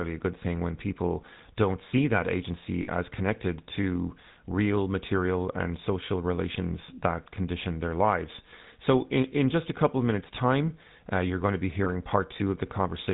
a good thing when people don't see that agency as connected to real material and social relations that condition their lives. So, in, in just a couple of minutes' time, uh, you're going to be hearing part two of the conversation